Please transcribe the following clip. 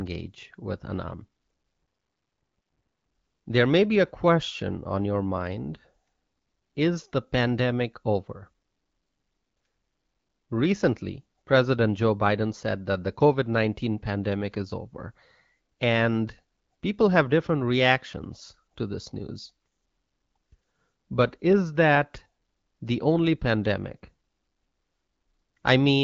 Engage with Anam. There may be a question on your mind Is the pandemic over? Recently, President Joe Biden said that the COVID 19 pandemic is over, and people have different reactions to this news. But is that the only pandemic I mean,